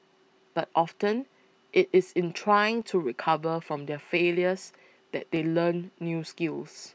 but often it is in trying to recover from their failures that they learn new skills